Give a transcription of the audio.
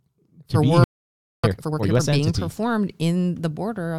for work, for work for that you're per- being performed in the border of